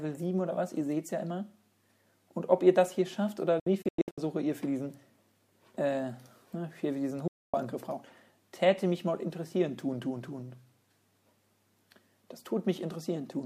Level 7 oder was. Ihr seht es ja immer. Und ob ihr das hier schafft oder wie viele Versuche ihr für diesen, äh, ne, für diesen Hubschrauberangriff braucht, täte mich mal interessieren, tun, tun, tun. Das tut mich interessieren, tun.